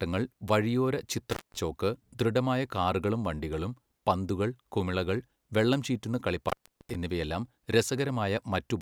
വഴിയോര ചിത്രണ ചോക്ക്, ദൃഢമായ കാറുകളും വണ്ടികളും, പന്തുകൾ, കുമിളകൾ, വെള്ളം ചീറ്റുന്ന കളിപ്പാട്ടങ്ങൾ എന്നിവയെല്ലാം രസകരമായ